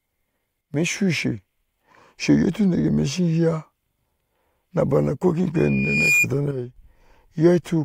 mi so she-she uyoti unike mi schi hiya na bana ko mi shi okpa ninɛ sa saita nahɛɛ yɔɔtuk